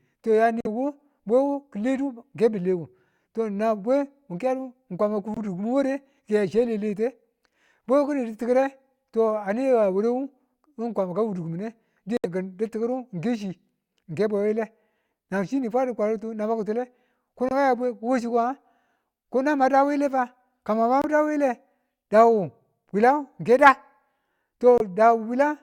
To yaniwu bwewu ki̱ledu ng ki̱bu leku to nan bwe ledu nan bwe mu kedu kwam a wudu ware nan chi s alelete bwe ki̱ni ditikire to aneya warewu wu kwama ka wudi kiminde dinekin ditikuru ng ke chi ng bwe wile nan chi ni fwadu kwaditu naba ki̱tule kono ka nga ko nang ma da wile fa komwa mabu da wile fa dawu gi̱dan nge da dawu to dawu bwila